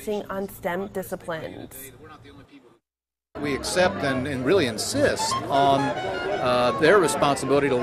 on STEM disciplines. We accept and, and really insist on uh, their responsibility to